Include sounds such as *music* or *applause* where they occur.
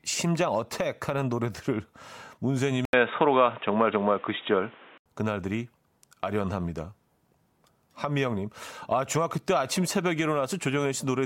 심장 어택 하는 노래들을 *laughs* 문세님의 서로가 정말 정말 그 시절, 그날들이 아련합니다. 한미영님, 아, 중학교 때 아침 새벽에 일어나서 조정현 씨 노래